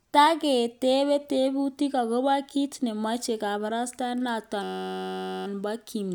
Tagetebe tebutiik agobo kiit nemeche kabarastaenoto bo Kim